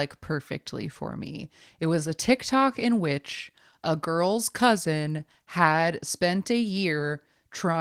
like perfectly for me. It was a TikTok in which a girl's cousin had spent a year